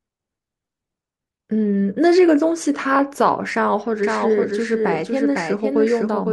嗯，那这个东西它早上或者是就是白天的时候会用到